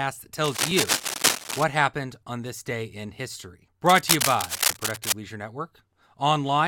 that tells you what happened on this day in history. Brought to you by the Productive Leisure Network, online,